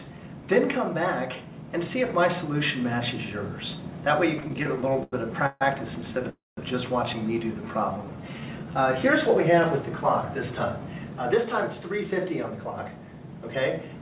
then come back and see if my solution matches yours. That way you can get a little bit of practice instead of just watching me do the problem. Uh, here's what we have with the clock this time. Uh, this time it's 3.50 on the clock, okay?